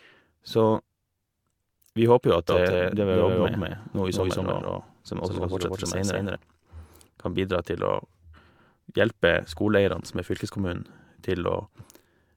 Så vi håper jo at det vi har jobba med nå i sommer og som også skal fortsettes seinere, kan bidra til å hjelpe skoleeierne, som er fylkeskommunen, til å